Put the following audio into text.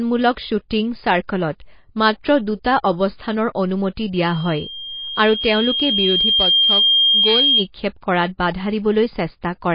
ৰক্ষণমূলক shooting চাৰ্কলত মাত্ৰ দুটা অৱস্থানৰ অনুমতি দিয়া হয় আৰু তেওঁলোকে বিৰোধী পক্ষক গ'ল নিক্ষেপ কৰাত বাধা দিবলৈ চেষ্টা